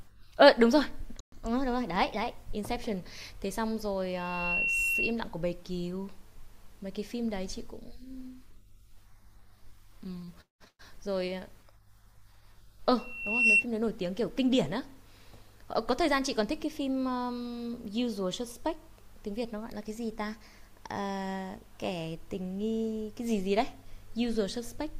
Ờ đúng rồi. Đúng rồi, đúng rồi. Đấy, đấy, Inception. Thế xong rồi à, sự im lặng của bầy cừu. Mấy cái phim đấy chị cũng ừm. Rồi ờ ờ, đúng rồi, mấy phim đấy nổi tiếng kiểu kinh điển á. Ờ, Có thời gian chị còn thích cái phim um, Usual Suspect tiếng Việt nó gọi là cái gì ta à, kẻ tình nghi cái gì gì đấy Usual Suspect